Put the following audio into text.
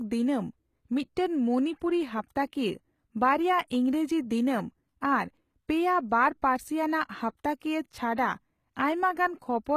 ᱫᱤᱱᱟᱹᱢ, ᱢᱤᱫᱴᱟᱝ ᱢᱚᱱᱤᱯᱩᱨᱤ ᱦᱟᱯᱛᱟᱠᱤᱭᱟᱹ, ᱵᱟᱨᱭᱟ ᱤᱝᱨᱟᱹᱡᱤ ᱫᱤᱱᱟᱹᱢ ᱟᱨ ᱯᱮᱭᱟ ᱵᱟᱨᱼᱯᱟᱹᱨᱥᱤᱭᱟᱱᱟᱜ ᱦᱟᱯᱛᱟᱠᱤᱭᱟᱹ ᱪᱷᱟᱰᱟ ᱟᱭᱢᱟᱜᱟᱱ ᱠᱷᱚᱵᱚᱨ